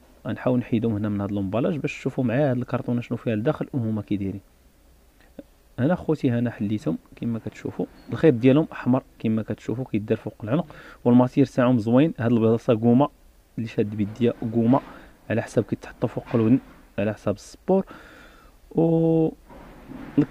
غنحاول نحيدهم هنا من هاد لومبالاج باش تشوفوا معايا هاد الكرتونه شنو فيها الداخل وهما كي دايرين هنا خوتي هنا حليتهم كما كتشوفوا الخيط ديالهم احمر كما كتشوفوا كيدار فوق العنق والماتير تاعهم زوين هاد البلاصه قومه اللي شاد بيديا قومه على حساب كيتحطوا فوق الودن على حساب السبور و